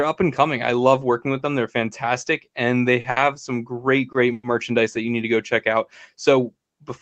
up and coming. I love working with them. They're fantastic and they have some great, great merchandise that you need to go check out. So, before